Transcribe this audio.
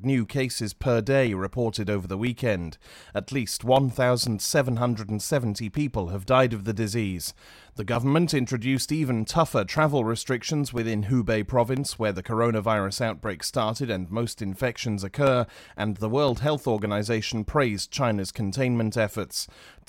new cases per day reported over the weekend. At least 1,770 people have died of the disease. The government introduced even tougher travel restrictions within Hubei province, where the coronavirus outbreak started and most infections occur, and the World Health Organization praised China's containment efforts.